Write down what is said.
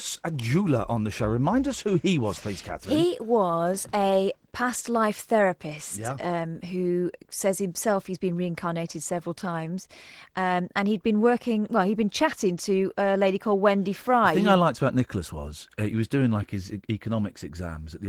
Adula on the show. Remind us who he was, please, Catherine. He was a past life therapist yeah. um, who says himself he's been reincarnated several times. Um, and he'd been working, well, he'd been chatting to a lady called Wendy Fry. The thing I liked about Nicholas was uh, he was doing like his economics exams at the